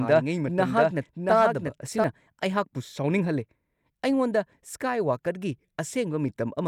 ꯁꯥꯔꯤꯉꯩ ꯃꯇꯝꯗ ꯅꯍꯥꯛꯅ ꯇꯥꯗꯕ ꯑꯁꯤꯅ ꯑꯩꯍꯥꯛꯄꯨ ꯁꯥꯎꯅꯤꯡꯍꯜꯂꯤ ꯫ ꯑꯩꯉꯣꯟꯗ ꯁ꯭ꯀꯥꯏꯋꯥꯀꯔꯒꯤ ꯑꯁꯦꯡꯕ ꯃꯤꯇꯝ ꯑꯃ